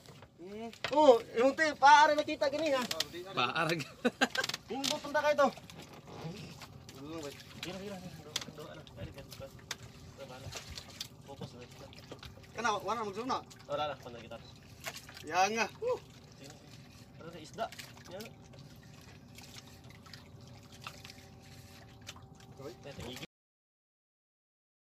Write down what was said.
Mm. Eh. Oh, yung tayo, paara nakita gani ha. Paara. Yung bupunta kayo to. dulu doa lah kan fokus kena warna macam mana? ora lah pandang kita ya enggak isda ya Tenggigi,